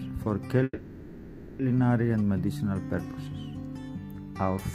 for culinary and medicinal purposes. Our